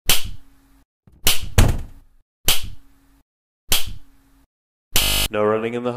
No running in the